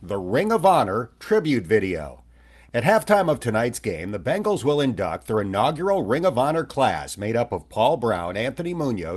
the Ring of Honor tribute video. At halftime of tonight's game, the Bengals will induct their inaugural Ring of Honor class made up of Paul Brown, Anthony Munoz,